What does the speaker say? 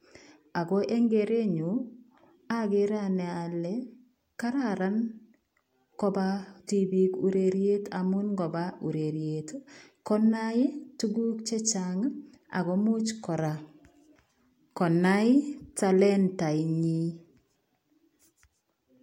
,ako eng keretnyuun agere ane ale kararan kobaa tibiik ureriet amuun ingobaa ureriet konai tuguuk chechaang akobiit kora konai talentait nyii.